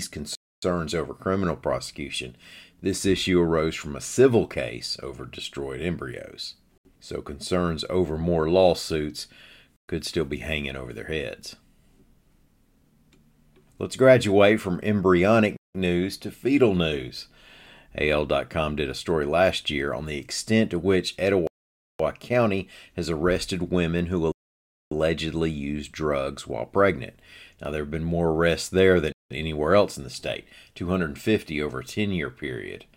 concerns over criminal prosecution, this issue arose from a civil case over destroyed embryos. So concerns over more lawsuits could still be hanging over their heads. Let's graduate from embryonic news to fetal news. AL.com did a story last year on the extent to which Etowah County has arrested women who allegedly used drugs while pregnant. Now, there have been more arrests there than anywhere else in the state 250 over a 10 year period.